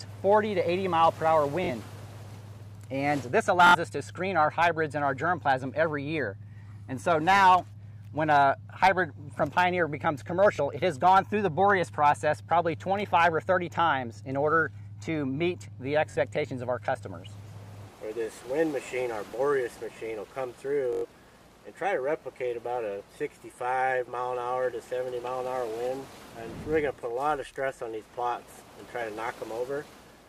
40 to 80 mile per hour wind. And this allows us to screen our hybrids and our germplasm every year. And so now when a hybrid from Pioneer becomes commercial, it has gone through the Boreas process probably 25 or 30 times in order to meet the expectations of our customers. Where this wind machine, our Boreas machine, will come through and try to replicate about a 65 mile an hour to 70 mile an hour wind. and we really going to put a lot of stress on these plots and try to knock them over.